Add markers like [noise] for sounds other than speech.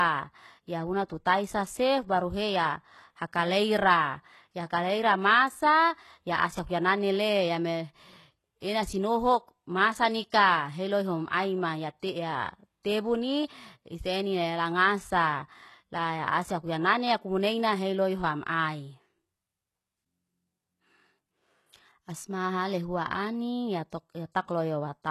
ya huna tu taisa sef, baru heya. Hakaleira yakaleira masaa, ya aswafu anani le, ya me [hesitation] ina sinohok masaa nika. Heloy hum aima ya te'ya. Tebuni isenie langasa, la asyafu lamane akumuneina heloy fam ai. [hesitation] asmahale hua ani ya tok tak loy